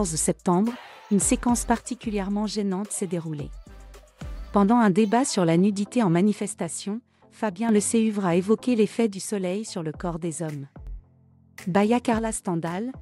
septembre, une séquence particulièrement gênante s'est déroulée. Pendant un débat sur la nudité en manifestation, Fabien Le Séuvre a évoqué l'effet du soleil sur le corps des hommes. Baya Carla Stendhal,